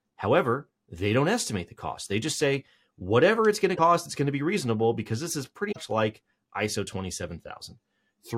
However, they don't estimate the cost. They just say, whatever it's going to cost, it's going to be reasonable because this is pretty much like ISO 27000.